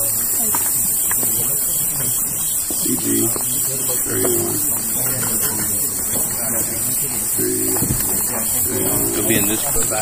be in this